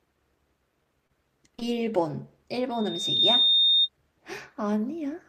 일본, 일본 음식이야? 아니야?